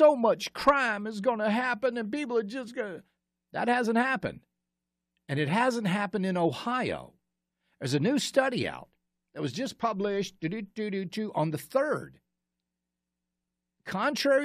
much crime is going to happen and people are just going to, that hasn't happened. And it hasn't happened in Ohio. There's a new study out that was just published on the 3rd. Contrary